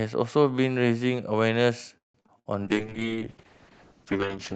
has also been raising awareness on dengue prevention